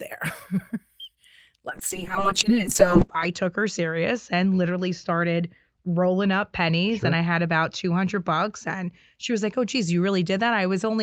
there let's see how much it is so i took her serious and literally started rolling up pennies sure. and i had about 200 bucks and she was like oh geez you really did that i was only